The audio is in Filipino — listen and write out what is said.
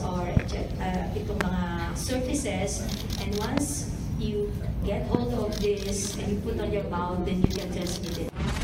or uh, itong mga surfaces. And once you get hold of this and you put on your mouth, then you can transmit it.